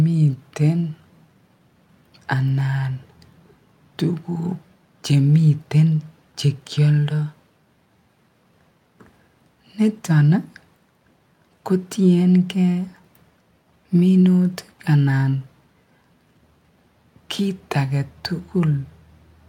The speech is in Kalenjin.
nemiten anan tukuk chemiten chekioldo, niton kotienge minutik anan kiit aketukul